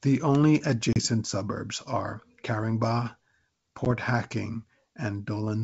The only adjacent suburbs are Caringbah, Port Hacking and Dolans